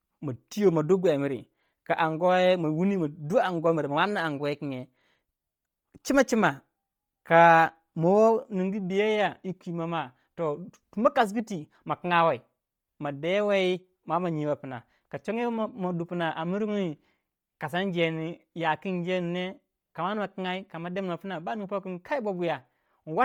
moh twyo ma du guei buri ka madu aguwa mre ma du anguwa mir ma amna anguwa wukinge cima cima ka mowo ningu biyayya yi kwimama tu ma kasgu twi ma kungoi madewei bama nyiwoi pna, ka congoyou ma dupna a miringi kasangu jendi, ya kin jenine ka amna kingai kama demo pna ba ningo po kin kai babuya